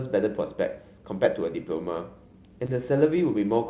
better prospects compared to a diploma and the salary will be more